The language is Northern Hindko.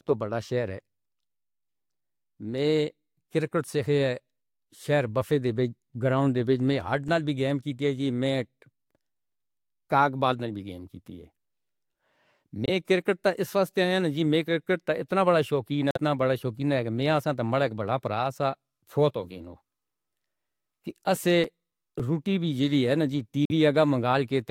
تو بڑا شہر ہے۔ میں کرکٹ سے ہے شہر وفا دے گراؤنڈ بھیج مہار نا وی گیم کِتیا جی میں کاغ بازار میں وی گیم کِتی ہے۔ میں کرکٹ دا اِس واسطے نہیں جی۔ میں کرکٹر اِتنا بڑا شوقین اِتنا بڑا شوقین ہے کہ میں آسان تو بڑا پورا سا شوت ہوگا نا کہ ایسے روٹی وی جلی ہے۔ نا جی ٹیوی آگے منگا لے کے